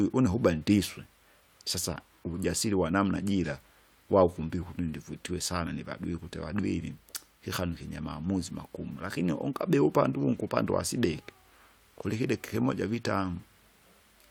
une ukuba ukuba ndiswe, sasa uvujasire wanamna jira, waukumbika umundi vitie sana nivadui ukuti avadu ili kikanu ikinyamamuzi mugumu. Lakini ungabe upande uwungi upande wasideki, kulikideki kimoja vitanu,